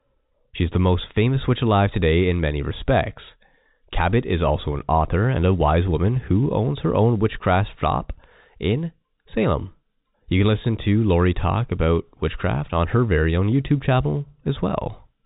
She's the most famous witch alive today in many respects. Cabot is also an author and a wise woman who owns her own witchcraft shop in Salem. You can listen to Laurie talk about witchcraft on her very own YouTube channel as well.